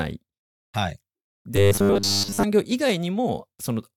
ない、はい、でそれは自転車産業以外にもその